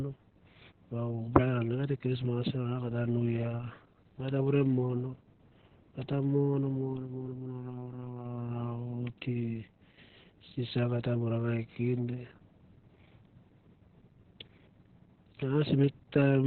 ne ate krismas rakot a niu year. Gai ta mon mon mon rau rau rau te sis gat ta murangai kende. A simi